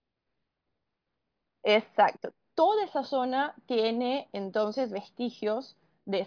Exacto. Toda esa zona tiene entonces vestigios de